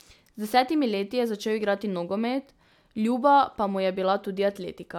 Z desetimi leti je začel igrati nogomet, ljuba pa mu je bila tudi atletika.